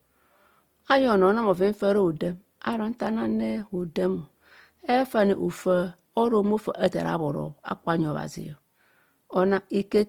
afeng onoo ntn onang faa araa haodam. Aaro nta anang re hodamo efane offna era efane okpo o. Athaar abhoro akpo anyi obhazi onnang iko